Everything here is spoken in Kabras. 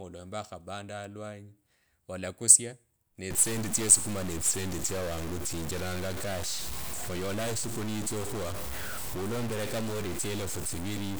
ulumbe akhabanda alwanyi olakusya ne etsisendi tsye sukuma ne tsisendi tsya wangu tsinjiranga cash. Onyola esiku niitsya okhuwa, mulombile kama ori etsielefu tsivili